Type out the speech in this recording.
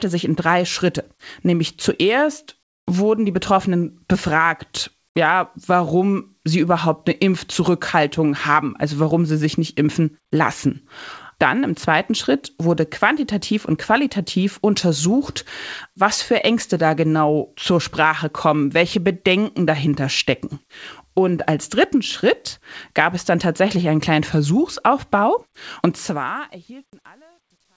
sich in drei Schritte. Nämlich zuerst wurden die Betroffenen befragt ja, warum sie überhaupt eine Impfzurückhaltung haben, also warum sie sich nicht impfen lassen. Dann im zweiten Schritt wurde quantitativ und qualitativ untersucht, was für Ängste da genau zur Sprache kommen, welche Bedenken dahinter stecken. Und als dritten Schritt gab es dann tatsächlich einen kleinen Versuchsaufbau. Und zwar erhielten alle, die teilnahmen,